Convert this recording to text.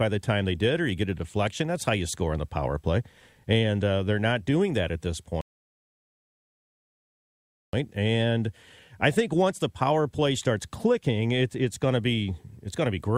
by the time they did, or you get a deflection. That's how you score in the power play, and uh, they're not doing that at this point. And I think once the power play starts clicking, it, it's going to be it's going to be